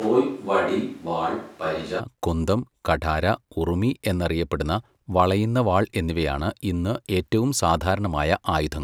കോൽ, വടി, വാൾ, പരിച, കുന്തം, കഠാര, ഉറുമി എന്നറിയപ്പെടുന്ന വളയുന്ന വാൾ എന്നിവയാണ് ഇന്ന് ഏറ്റവും സാധാരണമായ ആയുധങ്ങൾ.